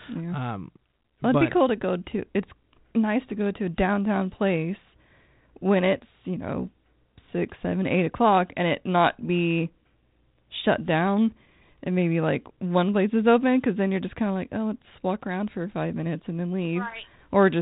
Yeah. Um, well, it'd but, be cool to go to. It's nice to go to a downtown place when it's, you know, six, seven, eight o'clock and it not be shut down and maybe like one place is open because then you're just kind of like, oh, let's walk around for five minutes and then leave. Right. Or just